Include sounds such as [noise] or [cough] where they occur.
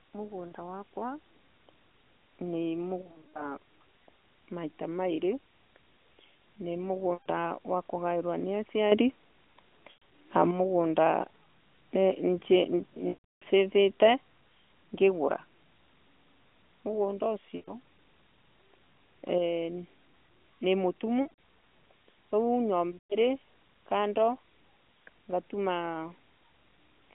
mugunda wakwa. ni mugunda maito mairi ni mugunda wa kugairwa ni asiari na mugunda nji Nasivite ngigura mugunda usio [hesitation] nimutumu vau nyomba iri kando nagtuma